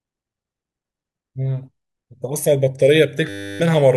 مم. انت اصلا البطاريه بتكسب منها